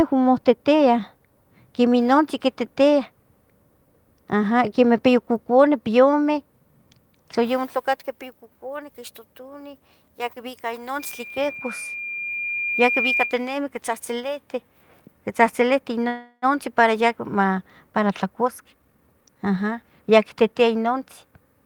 momohtihtiia, quemeh inontzin quititiah aha, quemeh piyococoneh, piyumeh tlen yontlacatqueh piyococoneh quixtotunih, ya quibica inontzin tli quicuas, ya quibicatinemi quitzahtzilihtih, quitzahtzilihti inontzi para yaca ma para tlacuasqueh aha yactitia inontzi,